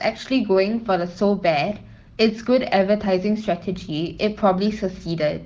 actually going for the so bad it's good advertising strategy it probably succeeded